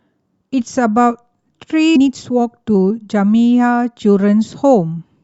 it's about three minutes' walk to Jamiyah Children's Home